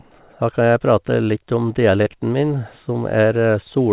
Da kan jeg prate litt om dialekten min, som er solung.